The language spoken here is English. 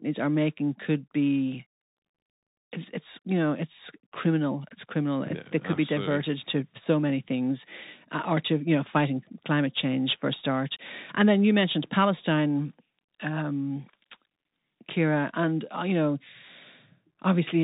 are making could be it's, you know it's criminal it's criminal yeah, they could absolutely. be diverted to so many things uh, or to you know fighting climate change for a start and then you mentioned palestine um, Ciara, and uh, you know, obviously